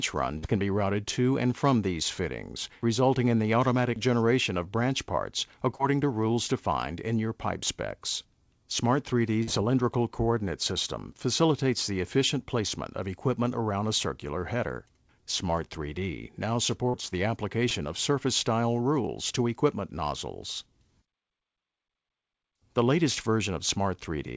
runs can be routed to and from these fittings, resulting in the automatic generation of branch parts according to rules defined in your pipe specs. Smart 3D's cylindrical coordinate system facilitates the efficient placement of equipment around a circular header. Smart 3D now supports the application of surface-style rules to equipment nozzles. The latest version of Smart 3D